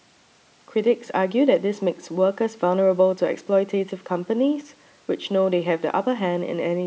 critics argue that this makes workers vulnerable to exploitative companies which know they have the upper hand in any